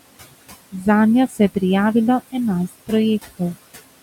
Zanjo se je prijavilo enajst projektov.